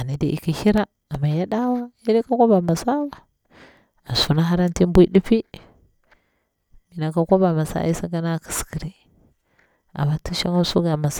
ana ɗe ik hira, amma ya ɗawa yaɗe ka kwabawa masawa. an suna haratin bwui diffi, mi yana ka kwaba ma sa ai sakan a kiskiri, amma ti nshangsu ga